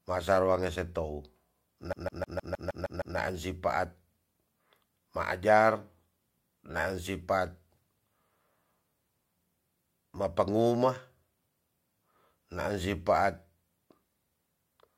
masa ange sitow naan sipaat maajar nan sipaat mapengu ma, naan sipaat